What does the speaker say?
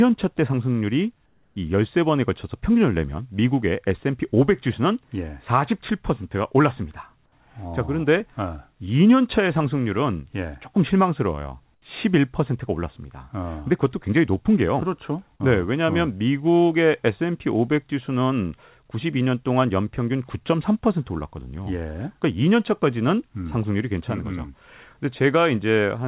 1년차 때 상승률이 이 13번에 걸쳐서 평균을 내면 미국의 S&P 500 지수는 예. 47%가 올랐습니다. 어. 자, 그런데 어. 예. 2년차의 상승률은 예. 조금 실망스러워요. 11%가 올랐습니다. 어. 근데 그것도 굉장히 높은 게요. 그렇죠. 네, 어. 네, 왜냐하면 어. 미국의 S&P 500 지수는 92년 동안 연평균 9.3% 올랐거든요. 예. 그러니까 2년 차까지는 음. 상승률이 괜찮은 음, 거죠. 음. 근데 제가 이제 한